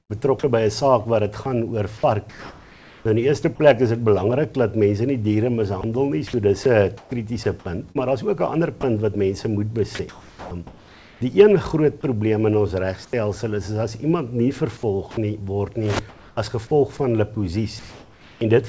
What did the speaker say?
betrokke by 'n saak wat dit gaan oor varke? Nou in die eerste plek is dit belangrik dat mense nie diere mishandel nie. So dis 'n kritiese punt, maar daar's ook 'n ander punt wat mense moet besef. Ehm um, Die een groot probleem in ons regstelsel is, is as iemand nie vervolg nie word nie as gevolg van hulle posisie. En dit